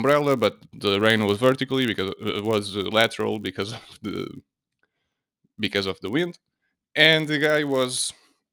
umbrella but the rain was vertically because uh, it was uh, lateral because of the because of the wind and the guy was